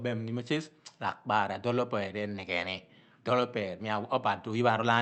obem m mo adol opeer enigheni adol opeer ka bo oye pho arol aani